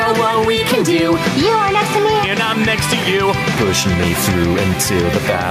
world what we can do. You are next to me, and I'm next to you. Pushing me through until the